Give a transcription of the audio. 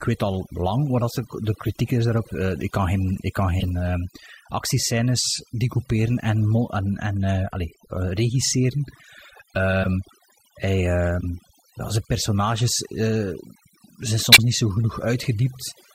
weet al lang wat de, de kritiek is daarop. Eh, ik kan geen, ik kan geen uh, actiescènes decouperen en, en, allee, regisseren. Um, hij, ehm, ja, zijn personages zijn soms niet zo genoeg uitgediept